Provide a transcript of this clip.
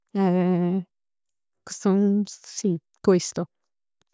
Questo, sì, questo